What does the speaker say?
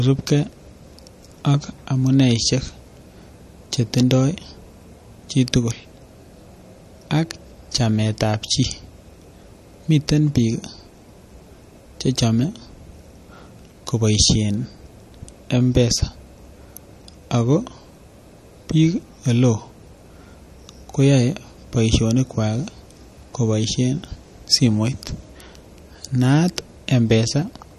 kosubge ak amuneisiek Chetindoi chi tugul ak chamet ab chi miten bik Che chome koboisien mpesa ako bik Ole oo koyoe boisionik kwak koboisien simoit naat mpesa